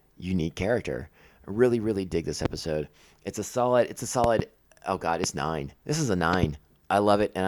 unique character. I really, really dig this episode. It's a solid. It's a solid. Oh God, it's nine. This is a nine. I love it, and